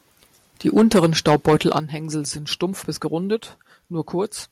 Die unteren Staubbeutel-Anhängsel sind stumpf bis gerundet, nur kurz